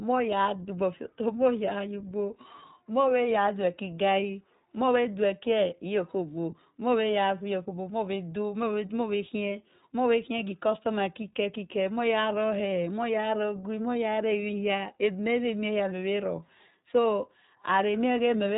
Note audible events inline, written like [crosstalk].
mon-ya gbofioto [noise] mobhe ya dueki gai mon-bhe ya dueki iyokhebo-mon bhe ya vui yokhobo mon bhe ya roihele mobhe khie gi customa kike-kike mon yaro gui ebime bhe-mhen hia mhen bhe ro so aremie mebhe